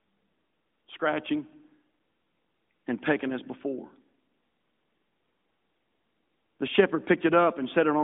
scratching and pecking as before. The shepherd picked it up and set it on